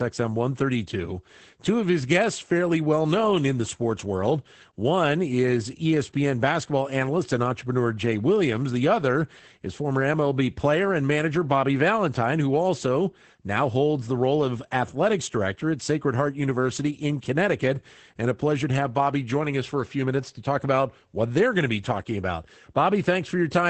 XM 132. Two of his guests fairly well known in the sports world. One is ESPN basketball analyst and entrepreneur Jay Williams. The other is former MLB player and manager Bobby Valentine, who also now holds the role of athletics director at Sacred Heart University in Connecticut. And a pleasure to have Bobby joining us for a few minutes to talk about what they're going to be talking about. Bobby, thanks for your time.